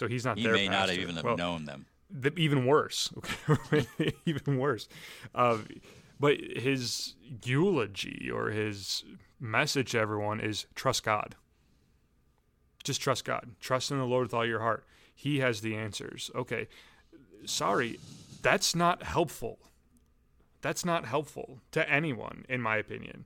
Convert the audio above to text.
he's not. He may pastor. not have even well, have known them. The, even worse. Okay, even worse. Uh, but his eulogy or his message to everyone is trust God. Just trust God. Trust in the Lord with all your heart. He has the answers. Okay, sorry, that's not helpful. That's not helpful to anyone, in my opinion